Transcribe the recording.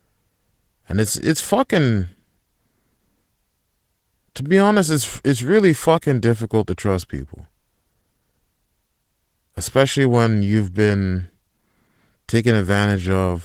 And it's it's fucking. To be honest, it's it's really fucking difficult to trust people, especially when you've been taken advantage of